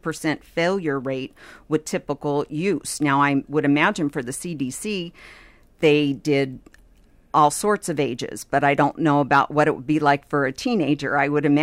failure rate with typical use. Now, I would imagine for the CDC, they did all sorts of ages, but I don't know about what it would be like for a teenager. I would